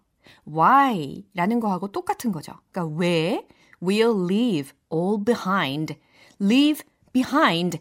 why라는 거하고 똑같은 거죠. 그러니까 왜 we'll leave all behind. leave behind라는